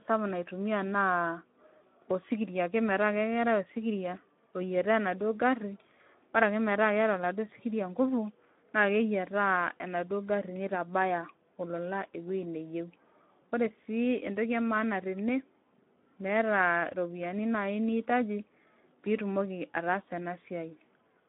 sapuk naitumia naa osikiria ake metaa ake keetae osikiria oyiataa enaduo garri bora ake metaa keeta oladuo sikiria ingufu naa keyiataa enaduo garri nitabaya olola enaduo wueji neyieu sii entoki e maana tene meeta iropiyiani naaji niitaji pitumoki ataasa ena siai